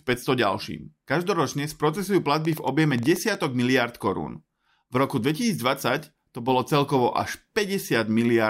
ďalším. Každoročne sprocesujú platby v objeme desiatok miliard korún. V roku 2020 to bolo celkovo až 50 miliard